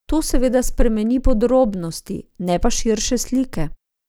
To seveda spremeni podrobnosti, ne pa širše slike.